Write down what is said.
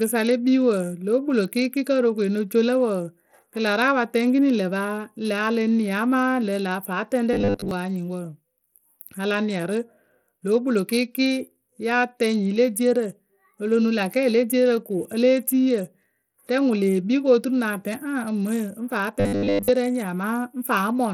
sa le kpii wǝǝ loh kpǝlo kɩɩkɩɩ kǝ́ worokoe ŋ no co lǝ wǝǝ kɨ lǝ̂ rɛ a pa tɛŋ ikiniŋ ŋ lǝ̂ paa ŋlǝ̂ paa la lǝŋ nia amaa ŋlǝ̈ laa a faa tɛŋ rɛ lo tuwǝ lǝ anyɩŋ wǝǝ a la nia rǝ. Lǒ kpǝlo kɩɩkɩɩ ya tɛŋ nyi le dierǝ o lo nuŋ lâ kɛɛ le dierǝ ko e lée tii yǝ rɛ ŋwǝ lee kpii ko turu ŋ nah tɛŋ aŋ ŋmǝ ŋ́ faa tɛŋ rɛ le dierǝ ŋ́ nyɩŋ amaa ŋ faa mɔŋ